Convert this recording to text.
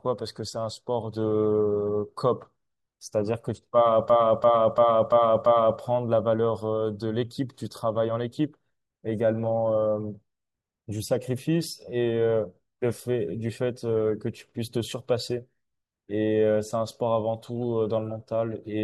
Pourquoi? Parce que c'est un sport de COP. C'est-à-dire que tu vas apprendre la valeur euh, de l'équipe, du travail en équipe, également euh, du sacrifice et euh, le fait, du fait euh, que tu puisses te surpasser. Et euh, c'est un sport avant tout euh, dans le mental et